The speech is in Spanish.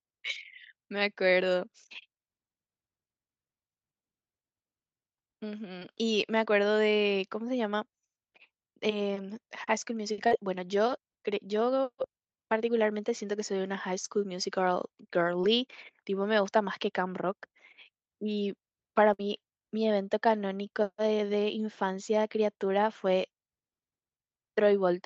Me acuerdo. Ujú, Y me acuerdo de, ¿cómo se llama? Em, High School Musical. Bueno, yo, cre- yo particularmente siento que soy una High School Musical girly. Tipo, me gusta más que Camp Rock. Y para mí, mi evento canónico de, de infancia, criatura, fue Troy Bolton